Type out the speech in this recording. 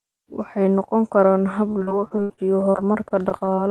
Waxay noqon karaan hab lagu xoojiyo horumarka dhaqaalaha.